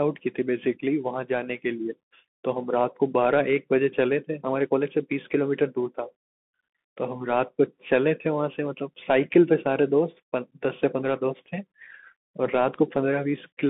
out की थी basically वहाँ जाने के लिए तो हम रात को बारह एक बजे चले थे हमारे कॉलेज से बीस किलोमीटर दूर था तो हम रात को चले थे वहाँ से मतलब साइकिल पे सारे दोस्त पन, दस से पंद्रह दोस्त थे और रात को पंद्रह बीस